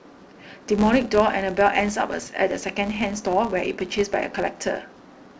demonic doll Annabelle ends up as a at a second hand store where it purchased by a collector